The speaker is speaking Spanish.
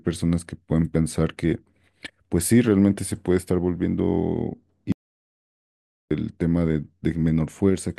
personas que pueden pensar que pues sí, realmente se puede estar volviendo el tema de, de menor fuerza que